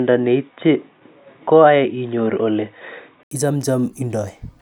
ne itiche ko ae inyor ole ichacham indoi